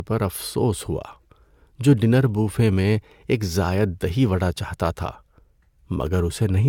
پر افسوس ہوا جو ڈنر بوفے میں ایک زائد دہی وڈا چاہتا تھا مگر اسے نہیں